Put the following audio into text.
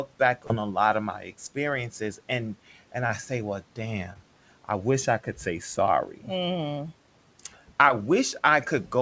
back on a lot of my experiences and and I say, well, damn, I wish I could say sorry. Mm. I wish I could go